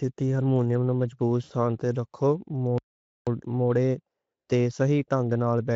ستِتی، ہرمونیم نوں مضبوط تھاں تے رکھو، موڑے تے صحیح، تانگ نال